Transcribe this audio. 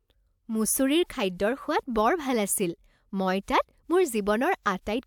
মুছুৰীৰ খাদ্যৰ সোৱাদ বৰ ভাল আছিল। মই তাত মোৰ জীৱনৰ আটাইতকৈ